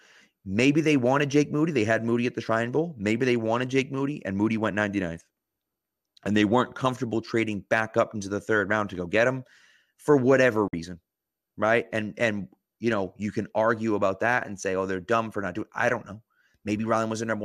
Maybe they wanted Jake Moody. They had Moody at the Shrine Bowl. Maybe they wanted Jake Moody, and Moody went 99th. And they weren't comfortable trading back up into the third round to go get him for whatever reason right? And and you know you can argue about that and say, oh, they're dumb for not doing. I don't know. Maybe Ryan was the number